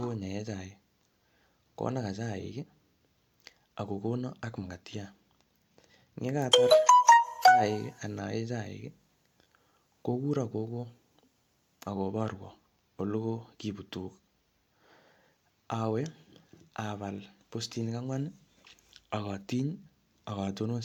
nyae chaik. Konaka chaik, akokona ak mukatiat. Eng yekatar chaik anan aee chaik, kokuro kogo akoborwo ole ko kibut tuga. Awee, apal postinik angwan, akatiny, akatonon